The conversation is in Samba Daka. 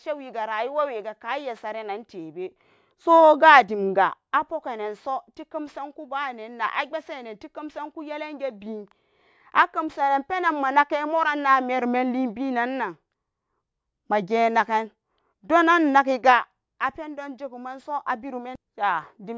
soga mama we keda den kemanso wekum we wawiri sosai toh